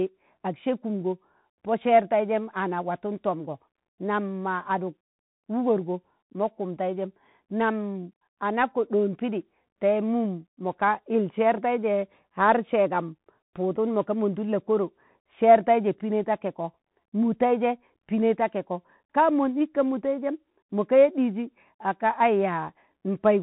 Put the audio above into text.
ak se kumgo pọ sẹẹr taijẹm ana waton tomgo, nam ma oduk wugorgo mok kum teijem, nam anakko ɗoon pidi te mum mo ka il seer taije har seegam puudun moka mondun la'koro seer teije pinei ta keko mu teije pinei ta keko ka mond ik ka muteijem mo ka yaa ɗiji ak ka aiyaa! npaigọn